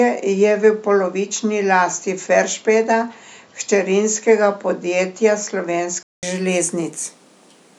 je v polovični lasti Ferspeda, hčerinskega podjetja Slovenskih železnic.